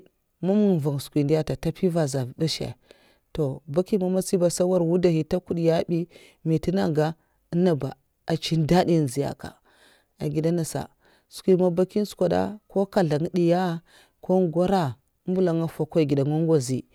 mamga van skwi ndiya ta ntè bi vava za barshè a to baki magatsi ba asa nwur wudahi ta kudiya bi mitinga anga nènga nènga ba atsun dadi n nziya'ka a gèd nasa skwi mn baki chkwoda ko nkaslan ndiya kon gwara ambèla nga fwakwai gidè nga ngwozihi